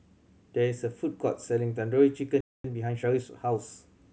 there is a food court selling Tandoori Chicken behind Sharif's house